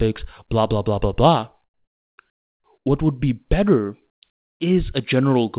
blah, blah, blah, blah, blah. What would be better is a general